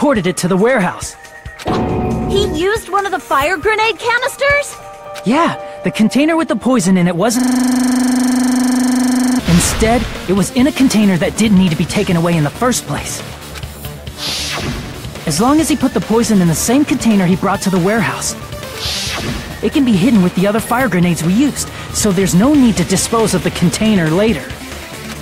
it to the warehouse. He used one of the fire grenade canisters? Yeah, the container with the poison in it wasn't Instead, it was in a container that didn't need to be taken away in the first place. As long as he put the poison in the same container he brought to the warehouse. It can be hidden with the other fire grenades we used, so there's no need to dispose of the container later.